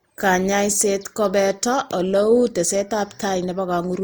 Kanyoiset kobeote ole u tesetab tai nebo kang'uruketab